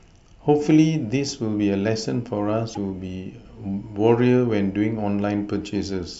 hopefully this will be a lesson for us to be warier when doing online purchases